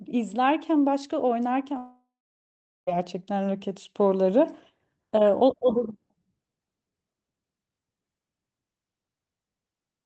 izlerken başka oynarken gerçekten raket sporları E, o, o